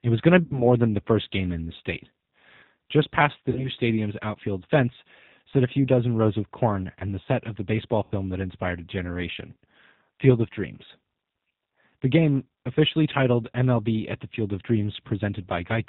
It was going to be more than the first game in the state. Just past the stadium's outfield fence stood a few dozen rows of corn and the set of the baseball film that inspired a generation Field of Dreams. The game, officially titled MLB at the Field of Dreams presented by Geico,